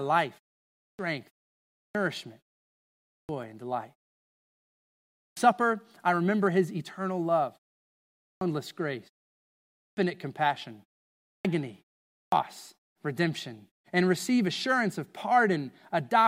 life, strength, nourishment, joy, and delight. supper, I remember his eternal love, boundless grace infinite compassion, agony, cross, redemption, and receive assurance of pardon,